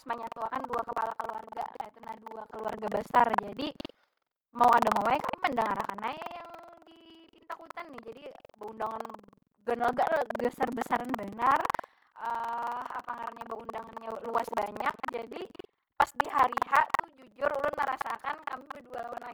menyatuakan dua kapala keluarga kaytu nah. Dua keluarga besar, jadi mau kada mau ai kami mendangar akan ai yang dipinta kuitan nih. Jadi, baundangan ganal- ganal, besar- besaran banar apa ngarannya baundangannya luas banyak, jadi pas di hari h tu jujur ulun merasa akan kami badua lawan laki